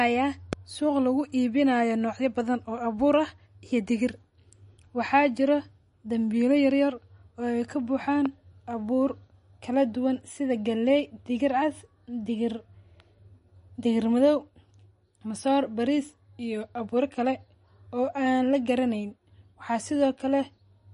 sug lagu ibinayo noocya badhaan oo abuur ah iyo digiir. Waxa jiiro danbiil yaryar oo ay kabuxaan abuur kaladuwan sidha; galeey, digiir caas iyo digiir madhow, masoor, baris iyo abuura kale oo an lagaranaynin. Waxa sidhokale